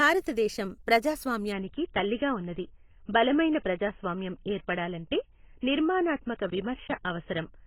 భారతదేశం ప్రజాస్వామ్యానికి తల్లిగా ఉన్నది, బలమైన ప్రజాస్వామ్యం ఏర్పడాలంటే నిర్మాణాత్మక విమర్శ అవసరం.